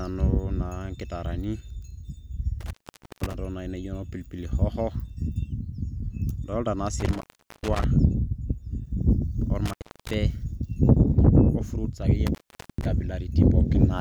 siinanu inkitarani intokitin naaijio naa pilipili hoho adoolta naa sii ormaembe, orfruits akeyie inkabilaritin pookin